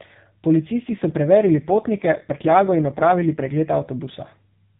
Policisti so preverili potnike, prtljago in opravili pregled avtobusa.